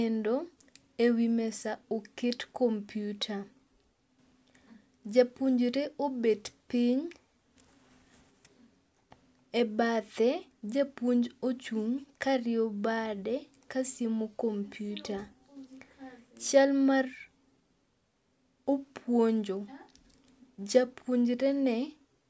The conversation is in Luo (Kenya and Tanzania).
kendo e wi mesa oket kompyuta. Japuonjre obet piny e bathe japuonj ochung' ka rieyo bade kasiemo kompyuta. Chal mar opuonjo japuonjre ne